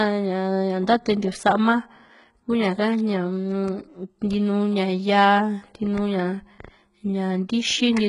ña ntatentiu sama ku ña´ka uu ntinu ña yaa ntinu ña ña ntixi